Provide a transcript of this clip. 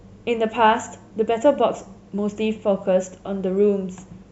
in the past the Battle Box mostly focused on the rooms